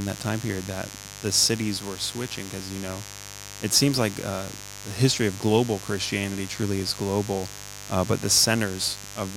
that time period that the cities were switching? Because you know, it seems like uh, the history of global Christianity truly is global. Uh, but the centers of